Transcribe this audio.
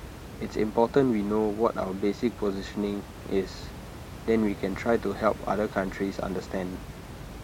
it's important we know what our basic positioning is then we can try to help other countries understand